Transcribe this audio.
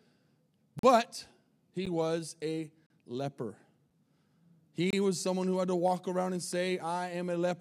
but he was a leper. He was someone who had to walk around and say, I am a leper.